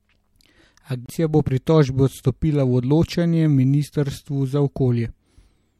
Agencija bo pritožbe odstopila v odločanje ministrstvu za okolje.